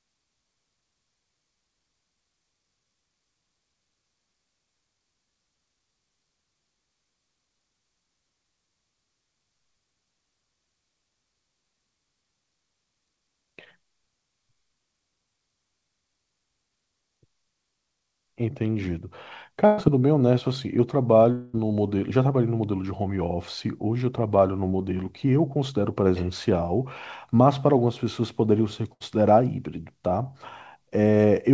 Entendido. Cara, sendo bem honesto, assim, eu trabalho no modelo, já trabalhei no modelo de home office, hoje eu trabalho no modelo que eu considero presencial, mas para algumas pessoas poderiam ser considerar híbrido, tá? É,